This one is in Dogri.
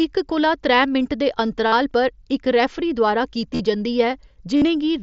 इक कोला त्रै मिंट दे अंतराल पर इक रेफरी द्वारा कीती जंदी ऐ जि'नें गी